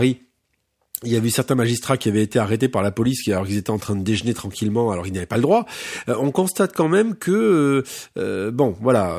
Paris, il y a eu certains magistrats qui avaient été arrêtés par la police alors qu'ils étaient en train de déjeuner tranquillement, alors qu'ils n'avaient pas le droit. Euh, on constate quand même que, bon, voilà,